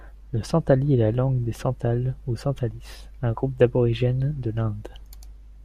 Le santali est la langue des Santals ou Santalis, un groupe d'aborigènes de l'Inde.